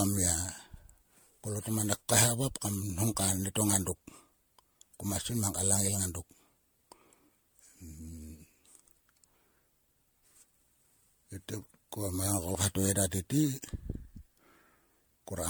kam gia. Kol o tomen duk ngap kaeha vop kam nhongka nieto ngang dok. Koa svil mang ka langail ngang dok. Tete ma kolkha to eda tete. Krekam